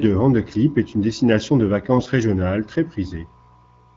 de Hondeklip est une destination de vacances régionale très prisée.